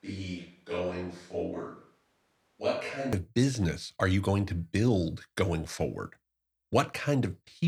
be going forward? What kind of business are you going to build going forward? What kind of